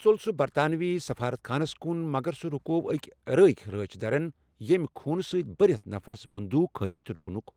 ژوٚل سُہ برطانوی سِفارَت خانس کُن مگر سُہ رُکوو أکۍ عراقۍ رٲچھ دٔرن ییٚمۍ خونہٕ سۭتۍ بٔرِتھ نفرس بندوق رُکنُک